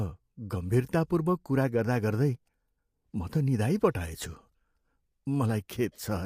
गम्भीरतापूर्वक कुरा गर्दागर्दै म त निदाइ पठाएछु, मलाई खेद छ है।